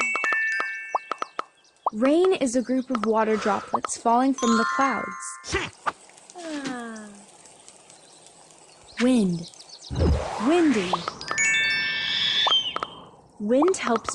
Rain is a group of water droplets falling from the clouds. Ah. Wind. Windy. Wind helps